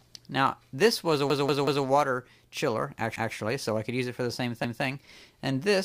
now, this was a water chiller, actually, so I could use it for the same thing. And this